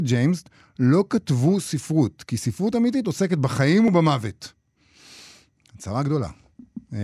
ג'יימס לא כתבו ספרות, כי ספרות אמיתית עוסקת בחיים ובמוות. הצהרה גדולה.